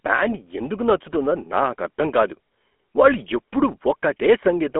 Band ఎందుకు నచ్చుతుందో నాకర్థం కాదు. వాళ్ళు ఎప్పుడూ ఒకటే సంగీతం